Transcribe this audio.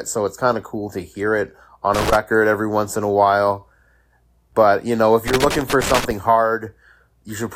so it's kind of cool to hear it on a record every once in a while. But, you know, if you're looking for something hard, you should